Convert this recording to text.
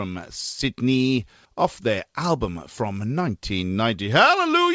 from Sydney off their album from 1990. Hallelujah,